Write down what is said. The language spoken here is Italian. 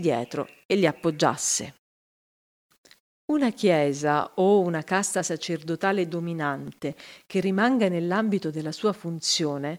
dietro e li appoggiasse. Una chiesa o una casta sacerdotale dominante che rimanga nell'ambito della sua funzione